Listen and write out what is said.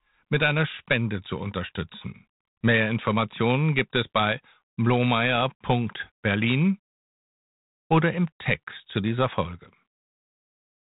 mit einer Spende zu unterstützen. Mehr Informationen gibt es bei blomeyer.berlin oder im Text zu dieser Folge.